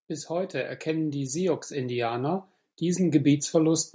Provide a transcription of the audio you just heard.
Bis heute erkennen die Sioux Indianer diesen Gebietsverlust